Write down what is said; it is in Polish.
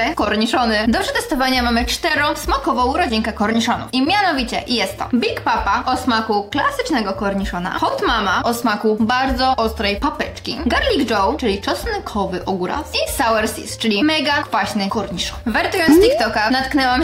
korniszony. Do przetestowania mamy czterą smakową rodzinkę korniszonów. I mianowicie jest to Big Papa o smaku klasycznego korniszona, Hot Mama o smaku bardzo ostrej papeczki, Garlic Joe, czyli czosnkowy ogóraz i Sour Sis, czyli mega kwaśny korniszon. Wertując TikToka natknęłam